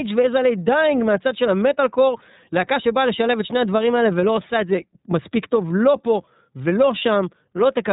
ואיזה עלי דיינג מהצד של המטאל קור, להקה שבאה לשלב את שני הדברים האלה ולא עושה את זה מספיק טוב לא פה ולא שם, לא תקבל